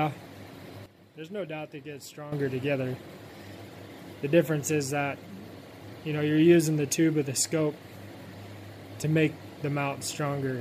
there's no doubt they get stronger together. The difference is that, you know, you're using the tube of the scope to make the mount stronger.